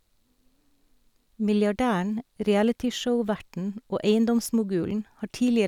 Milliardæren, realityshow-verten og eiendomsmogulen har tidligere